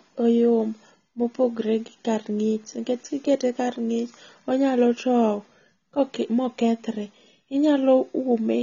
oyom mopogre gi kar ng'ich, nikech kikete kar ng'ich onyalo tow mokethre. Inyalo ume